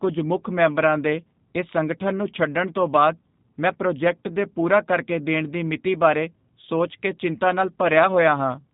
ਕੁੱਝ ਮੁੱਖ ਮੈਂਬਰਾਂ ਦੇ ਇਸ ਸੰਗਠਨ ਨੂੰ ਛੱਡਣ ਤੋਂ ਬਾਅਦ ਮੈਂ ਪ੍ਰੋਜੈਕਟ ਦੇ ਪੂਰਾ ਕਰਕੇ ਦੇਣ ਦੀ ਮਿਤੀ ਬਾਰੇ ਸੋਚ ਕੇ ਚਿੰਤਾ ਨਾਲ ਭਰਿਆ ਹੋਇਆ ਸੀ।